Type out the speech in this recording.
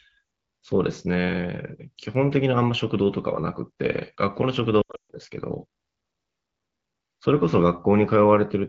そうですね、基本的にあんま食堂とかはなくって、学校の食堂はあるんですけど、それこそ学校に通われてるっ